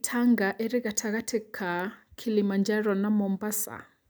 Tanga ĩrĩ gatangati inĩ ka Kilimanjaro na Mombasa